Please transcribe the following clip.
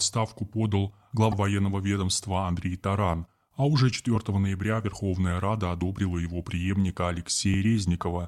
отставку подал глава военного ведомства Андрей Таран, а уже 4 ноября Верховная Рада одобрила его преемника Алексея Резникова,